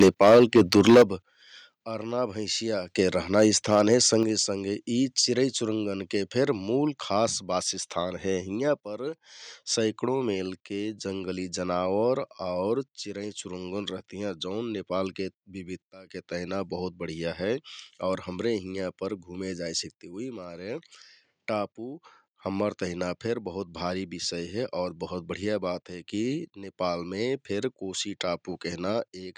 नेपालके दुर्लभ अर्ना भैंसीया के रहना स्थान हे । संघे संघ इ चिरैंचुरुङ्गन के फेर मुल खास बासस्थान हे हिँया पर सैकडों मेलके जंगली जनावर आउर चिंरैचुरुङ्गन रहतियाँ। जौन नेपाल के विविधता के तहिना बहुत बढिया हे । आउर हमरे हिँयापर घुमे जाइ सिकति उहिमारे टापु हम्मर तहिना फेर बहुत भारि बिषय हे । आउर बहुत बढिया बात हे की नेपाल मे फेर कोशी टापु कहना एक